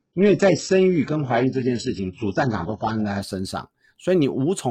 因为在生育跟怀孕这件事情主战场都发生在他身上，所以你无从